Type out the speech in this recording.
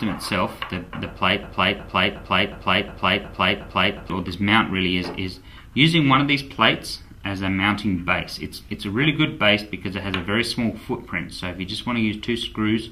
itself, the, the plates. or this mount really is, is using one of these plates as a mounting base. It's, it's a really good base because it has a very small footprint. So if you just want to use two screws